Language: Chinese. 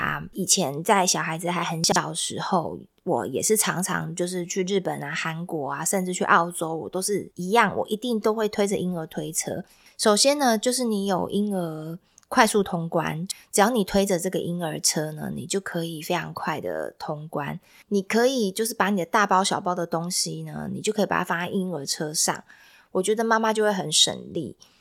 啊，以前在小孩子还很小的时候，我也是常常就是去日本啊、韩国啊，甚至去澳洲，我都是一样，我一定都会推着婴儿推车。首先呢，就是你有婴儿快速通关，只要你推着这个婴儿车呢，你就可以非常快的通关。你可以就是把你的大包小包的东西呢，你就可以把它放在婴儿车上，我觉得妈妈就会很省力。